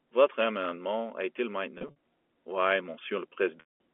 votre amendement est-il maintenu ? Oui, monsieur le président.